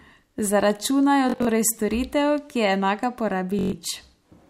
Zaračunajo torej storitev, ki je enaka porabi nič!